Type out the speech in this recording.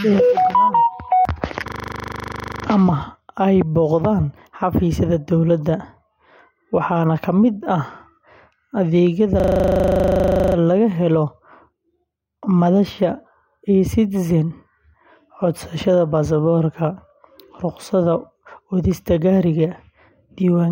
galaan ama ay booqdaan xafiisyada dowladda, waxaana ka mid ah adeegyada laga helo madasha eCitizen codsashada baasaboorka, rukhsadda wadista gaariga,